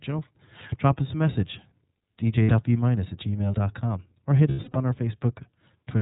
you know, drop us a message dj.vminus at gmail.com or hit us up on our Facebook,